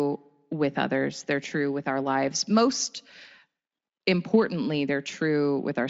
with others, they're true with our lives. Most importantly, they're true with